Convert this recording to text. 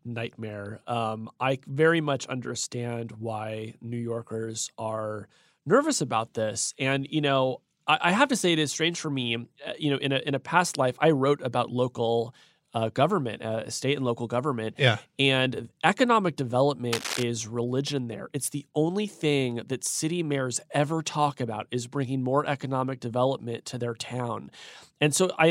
nightmare. Um, I very much understand why New Yorkers are nervous about this. And, you know, I, have to say it is strange for me. Uh, you know, in a in a past life, I wrote about local uh, government, uh, state and local government, yeah. and economic development is religion. There, it's the only thing that city mayors ever talk about is bringing more economic development to their town, and so I